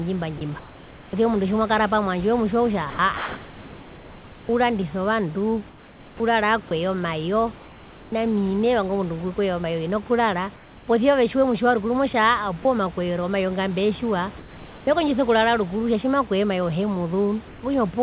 kondjimbandjimba posia omundu tjimwakara pamwe handje wemutjiwa kutja aakaha urandisa ovandu urara akwee omajo nami himeevanga omundu ngukweja omajo hino kurara posia ove tjiwe mutjiwa rukuru motja aakaha opuwo omakweero womajo nga mbeetjiwa mekondjisa okurara rukuru kutja tjima kwee omajo ohe muzuu